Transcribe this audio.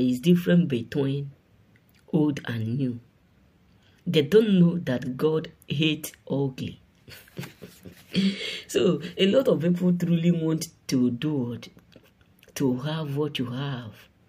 is difference between old and new. They don't know that God hates ugly. so a lot of people truly want to do it, to have what you have.